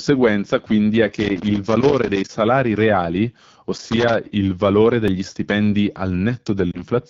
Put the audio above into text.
conseguenza quindi è che il valore dei salari reali, ossia il valore degli stipendi al netto dell'inflazione,